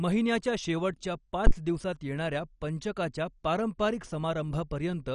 महिन्याच्या शेवटच्या पाच दिवसात येणाऱ्या पंचकाच्या पारंपरिक समारंभापर्यंत